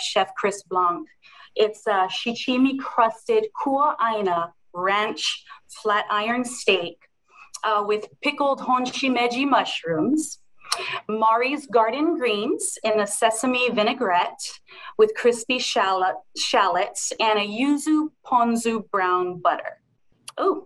Chef Chris Blanc. It's a shichimi crusted kua'aina ranch flat iron steak uh, with pickled honshimeji mushrooms, Mari's garden greens in a sesame vinaigrette with crispy shallot, shallots and a yuzu ponzu brown butter. Oh,